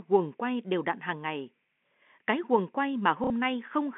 guồng quay đều đặn hàng ngày. Cái guồng quay mà hôm nay không